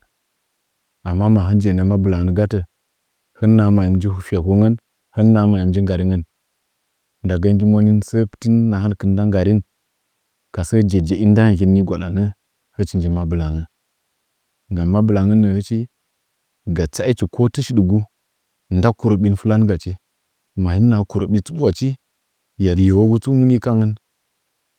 amma hin mɨ janyan a bəmɨn gatə himi naha masə nji fekongən, himinaha mabə nyi nggarigən, ndagən gɨ moning səə pɨtin nahan kin nda nggarin səə jejeina ndan dɨwuye gwadanə hɨchi nji mabɨlangə nda mabilangən nəə hɨchi ga kpaichi ko ɨshidgu nda kurəɓin pat fatatangashi ma hin naha kurəɓiye tsuɓwanchi ya liwon muni kongən tsi